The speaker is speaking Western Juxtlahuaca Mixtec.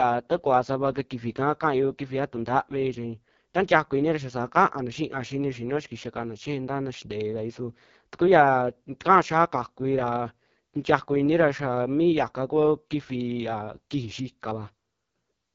kaa kuayuu kifiaa tu'uu nta'avi chi taa ntii tiaaku i'ini xaa saa kaana xiaa xinio, xiniiyo xaa kixakana cheje ntanaa xitee kai su ta kuu yaa takaa chiaa kakui ra nitiaku i'inira xiaa mia kaa kuu kifii ya kijii xikava.